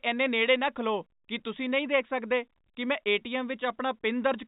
ਇੰਨੇ ਨੇੜੇ ਨਾ ਖਲੋ! ਕੀ ਤੁਸੀਂ ਨਹੀਂ ਦੇਖ ਸਕਦੇ ਕਿ ਮੈਂ ਏ. ਟੀ. ਐੱਮ. ਵਿੱਚ ਆਪਣਾ ਪਿਨ ਦਰਜ